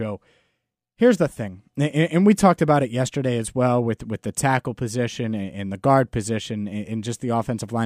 Joe. Here's the thing, and we talked about it yesterday as well with, with the tackle position and the guard position and just the offensive line